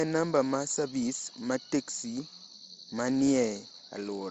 namba ma savis ma teksi ma ni e alwora